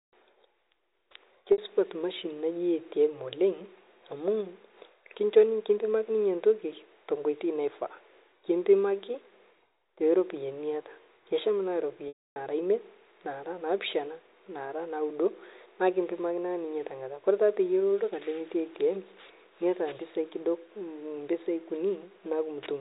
Keisupat emashini naji ATM oleng amuu kinncho ninye, kimpimaki ninye entoki tenkoitoi naifaa. Kimpimaki tooropyiani niata. Kesham naa iropiyiani nara imiet nara naapishiana naara naaudo, naa ekimpimaki naa nyinye tenkata. Ore taa peyie elotu enkatanemetii ATM niata impisai kunyik niaku imotum